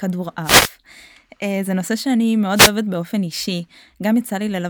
הכדורעף. אה, זה נושא שאני מאוד אוהבת באופן אישי. גם יצא לי